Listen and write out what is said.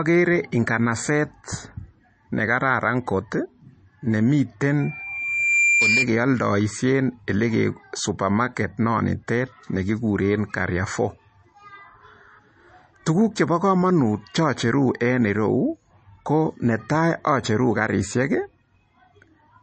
agere nganaset nekararan kot nemiten olekeoldoishe ele supermarket nonitet nekigure karifour. Tukuk chebo komonut cho cheru eng ireyu, ko netai acheru karishek,